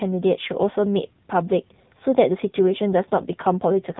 candidate should also made public so that the situation does not become politicised